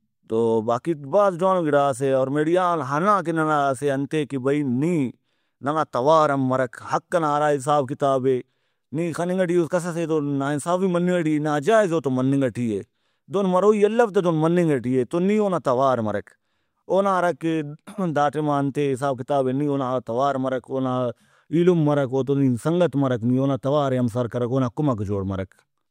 تو باقی بھازو جوانو گڑاسے اور میڈیا آن ہندا کہ ننا اسہ انتے کہ بھئی نی ننا توار ہم مرک حق ئنا ہرا حساب کتابے نی خننگ ٹی اُس کس سے تون نا انصافی مننگ ٹی اے نا جائز اوتو مننگ ٹی ای دہن مروئی الو تہ دہن مننگ ٹی اے تو نی اونا توار مرک۔ اونا ہراکہ دا ٹائما انتے حساب کتابے نی اونا توار مرک اونا ایلم مرک اوتو نی ہن سنگت مرک نی اونا توارے ہم سر کرک اونا کمک جوڑمرک